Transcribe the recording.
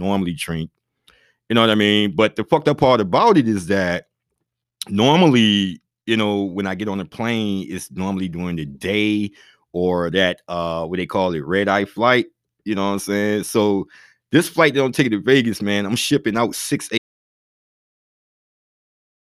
normally drink. You know what I mean? But the fucked up part about it is that normally, you know, when I get on a plane, it's normally during the day or that uh what they call it red eye flight. You know what I'm saying? So this flight don't take it to Vegas, man, I'm shipping out 6